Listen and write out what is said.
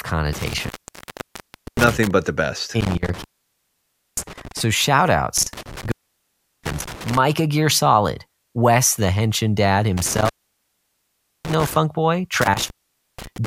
connotations but the best. In So shout outs Micah Gear Solid, Wes the Henshin Dad Funk Boy, Trash